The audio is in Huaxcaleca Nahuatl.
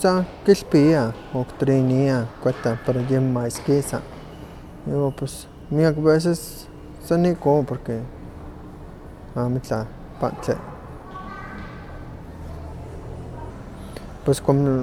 kilpiah, o kitriniah, kualti para yemo maeskisa, iwa pus miak veces san ihkon porque amitla pahtli. Pues como